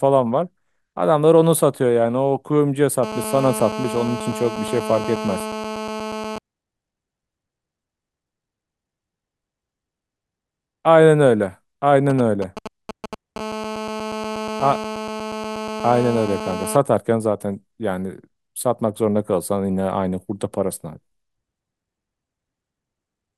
falan var. Adamlar onu satıyor yani. O kuyumcuya satmış, sana satmış. Onun için çok bir şey fark etmez. Aynen öyle. Aynen öyle. A aynen öyle kanka. Satarken zaten yani satmak zorunda kalsan yine aynı kurda parasını al.